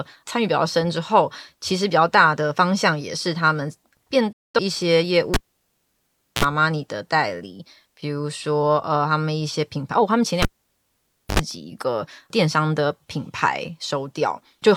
参与比较深之后，其实比较大的方向也是他们变一些业务阿玛尼的代理，比如说呃，他们一些品牌哦，他们前两己一个电商的品牌收掉，就